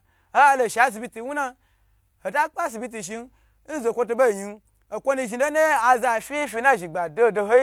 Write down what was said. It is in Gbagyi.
nhalo shi asibiti wuna hota kpe asibiti shin n zokwo to ba yin okwo na zhni lo naye aza fi yi fina zho gba dodoho